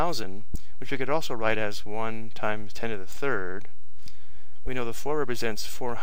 1,000, which we could also write as 1 times 10 to the third. We know the 4 represents 4